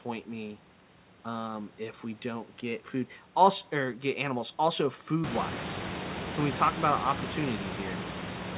me um, if we don't get food also or get animals also food wise can we talk about an opportunity here